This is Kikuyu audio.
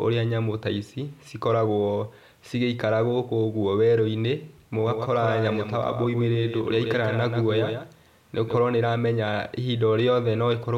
ũrĩa nyamũ ta ici cikoragwo cigĩikara gũkũ ũguo werũinĩ, na ũgakora nyamũ ta wambũi mĩrĩndũ ũrĩa aikaraga na guoya na gũkorwo nĩramenya ihinda orĩothe noĩkorwe